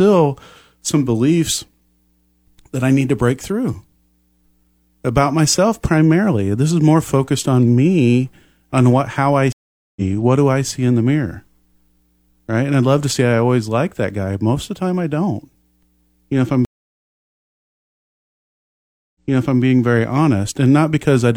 still some beliefs that I need to break through about myself primarily. This is more focused on me, on what how I me. What do I see in the mirror? Right? And I'd love to say I always like that guy. Most of the time I don't. You know, if I'm being very honest, and not because I